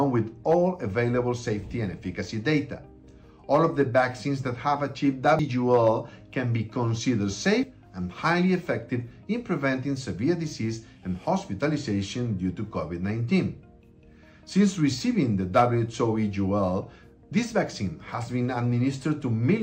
with all available safety and efficacy data all of the vaccines that have achieved EUL can be considered safe and highly effective in preventing severe disease and hospitalization due to COVID-19. Since receiving the WHO EUL, this vaccine has been administered to millions